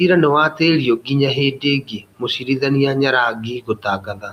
Cira nĩwatĩrio nginya hĩndĩ ĩngĩ," Mũcirithania Nyarangi gũtangatha